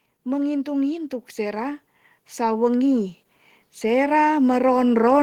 mengintuk ngintuk sera sawengi. sera meron ron